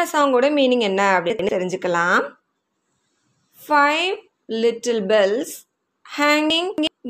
சாங்கோட மீனிங் என்ன அப்படின்னு தெரிஞ்சுக்கலாம் ஃபைவ் லிட்டில் பெல்ஸ் ஹேங்கிங்